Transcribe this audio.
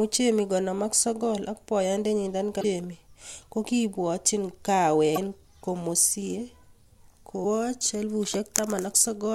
Muchemi,59,ak boyondenyin, Dancan Muchemi kokiiboti kaawek eng komosie koboch